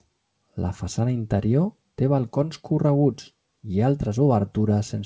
La façana interior té balcons correguts, i altres obertures